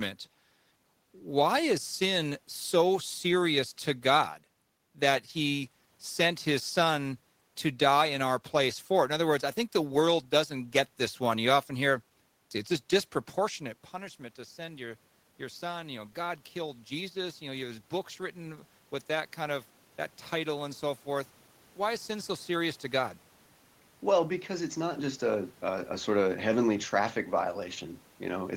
Why is sin so serious to God that he sent his son to die in our place for it? In other words, I think the world doesn't get this one. You often hear it's a disproportionate punishment to send your your son, you know, God killed Jesus, you know, there's books written with that kind of that title and so forth. Why is sin so serious to God? Well, because it's not just a, a, a, sort of heavenly traffic violation. You know, it's